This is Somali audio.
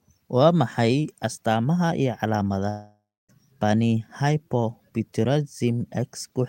Waa maxay astamaha iyo calaamadaha Panhypopituitarism X ku